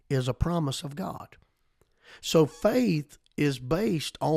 is a promise of God. So faith is based